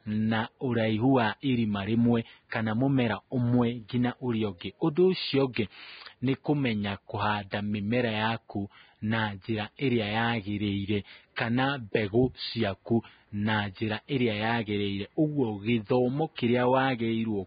na ũraihu wa irima rĩmwe , kana mũmera ũmwe nginya ũrĩa ũngĩ, ũndũ ũcio ũngĩ nĩ kũmenya kũhanda mĩmera yaku na njĩra ĩrĩa yagĩrĩire, kana mbegũ ciaku na njĩra ĩrĩa yagĩrĩire , ũgwo gĩthomo kĩrĩa wagĩrĩirwo